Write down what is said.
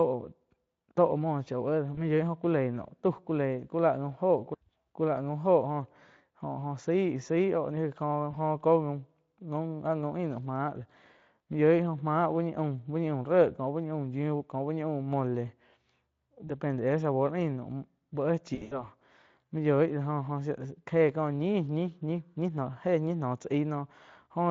tó-tó muoh cha uh éh main yoih joh cu lein noh tau, ku lein noh ku lá gaum óho, kú láh gaum óho jo-jo záih, zaih oh ni aig jó-jo ko gaum, áh gaum ain noh máh de main yoih oh mah uh ni aum, uh ñi aum ré có uh ñi aum yiu có uh nñi aum mole depende éh sabor ain hoh úh éh chii doh main yoi do jo jo shia jéh ko ñi, ñi-ñi noh aih jé ñi noh tsá ain no joh